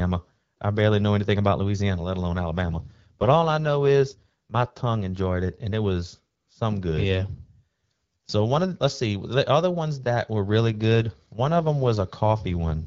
Bama. I barely know anything about Louisiana, let alone Alabama. But all I know is my tongue enjoyed it, and it was some good. Yeah, so one of let's see the other ones that were really good. One of them was a coffee one,